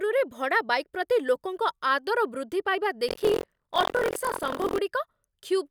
ଭଡ଼ା ବାଇକ୍ ପ୍ରତି ଲୋକଙ୍କ ଆଦର ବୃଦ୍ଧି ପାଇବା ଦେଖି ଅଟୋରିକ୍ସା ସଂଘଗୁଡ଼ିକ କ୍ଷୁବ୍ଧ